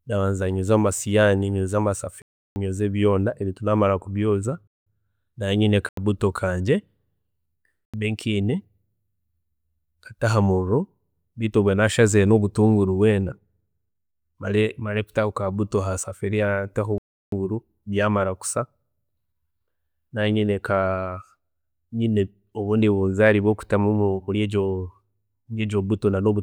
ndabanza nyoze amasiyaani, nyoze amasefuriya, nyoze byoona, ebintu namara kubyoozya, ndaba nyine ka buto kangye mbe nkiine, nte ahamuriro beitu obwe ndaba nashazire obutunguru bwoona mare kutaho ka buto hasafuriya ntekeho obutunguru, byaheza kusya, nanyine ka, nyine obundi bunzaari bwokuteekamu muryegyo buto